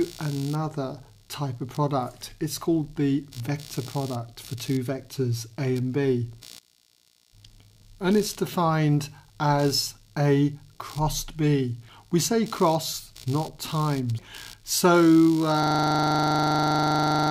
another type of product. It's called the vector product for two vectors A and B. And it's defined as A crossed B. We say cross, not times. So uh,